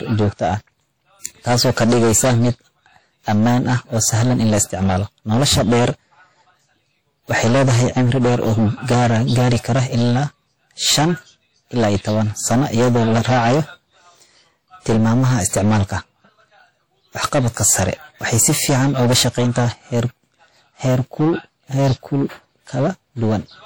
jogta ah, Taaso kadigeysa si amaan o sahlan lo isticmala nolasha dher waxay ledahay cimri dher garikara ila shan ila ii taban sana iyado laracayo tilamamaha isticmalka wax qabadka sare waxay sificaan ugu shaqeyn karan heer ku kala duwan